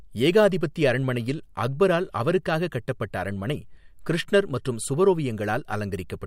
ஏகாதிபத்திய அரண்மனையில் அக்பரால் அவருக்காகக் கட்டப்பட்ட அரண்மனை கிருஷ்ணர் மற்றும் சுவரோவியங்களால் அலங்கரிக்கப்பட்டது.